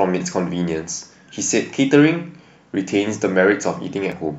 from its convenience she said catering retains the merits of eating home